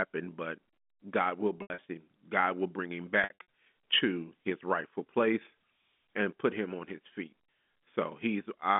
happened, but God will bless him. God will bring him back to his rightful place and put him on his feet. So he's